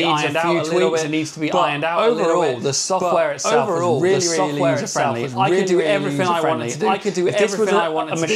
needs a few tweaks. It needs to be ironed out a little bit. But overall, the software itself was really, really user friendly. I could do everything I wanted to do.